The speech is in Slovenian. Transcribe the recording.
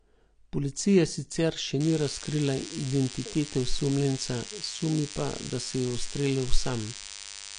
Policija sicer še ni razkrila identitete osumljenca, sumi pa, da se je ustrelil sam.